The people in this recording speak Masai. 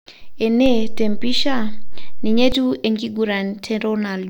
Ene ,tempisha, ninye etiu enkiguran te Ronaldo.